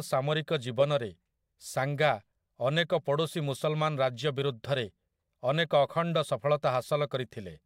ସାମରିକ ଜୀବନରେ ସାଙ୍ଗା ଅନେକ ପଡ଼ୋଶୀ ମୁସଲମାନ ରାଜ୍ୟ ବିରୁଦ୍ଧରେ ଅନେକ ଅଖଣ୍ଡ ସଫଳତା ହାସଲ କରିଥିଲେ,